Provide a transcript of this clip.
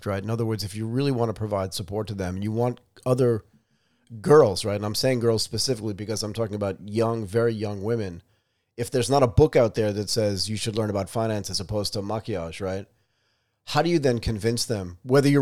right? In other words, if you really want to provide support to them, you want other girls, right? And I'm saying girls specifically because I'm talking about young, very young women. If there's not a book out there that says you should learn about finance as opposed to maquillage, right? How do you then convince them? Whether you're,